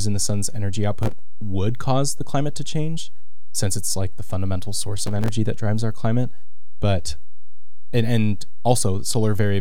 in the sun's energy output would cause the climate to change, since it's like the fundamental source of energy that drives our climate. But and and also solar